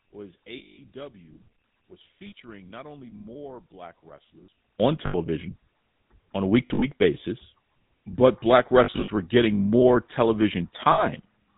was AEW was featuring not only more black wrestlers on television on a week to week basis, but black wrestlers were getting more television time